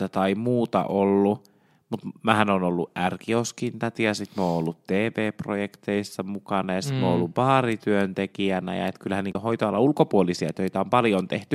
tai muuta ollut. Mutta mähän on ollut ärkioskin täti ja sitten mä oon ollut TV-projekteissa mukana ja sitten mm. mä oon mm. ollut baarityöntekijänä ja et kyllähän niinku hoitoalan ulkopuolisia töitä on paljon tehty.